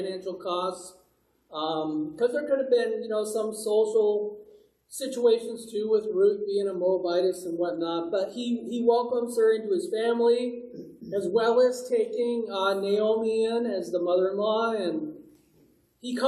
financial costs because um, there could have been you know some social situations too with Ruth being a Moabitess and whatnot, but he, he welcomes her into his family as well as taking uh, Naomi in as the mother in law. And he